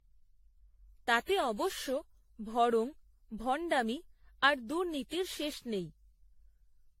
তাতে অবশ্য ভড়ং, ভণ্ডামি, আর দুর্নীতির শেষ নেই